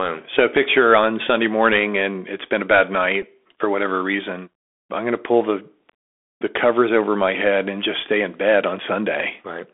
alone. So picture on Sunday morning and it's been a bad night for whatever reason. I'm going to pull the the covers over my head and just stay in bed on Sunday. Right.